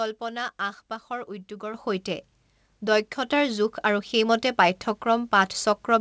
পৰিকল্পনা আশপাশৰ উদ্যোগৰ সৈতে দক্ষতাৰ জোখ আৰু সেই মতে পাঠ্যক্ৰম পাঠচক্ৰ